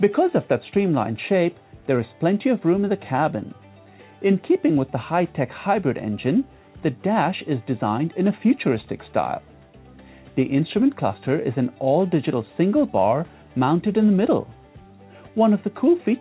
Because of that streamlined shape, there is plenty of room in the cabin. In keeping with the high-tech hybrid engine, the dash is designed in a futuristic style. The instrument cluster is an all-digital single bar mounted in the middle. One of the cool features